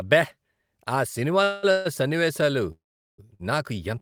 అబ్బే! ఆ సినిమాలో సన్నివేశాలు నాకు ఎంత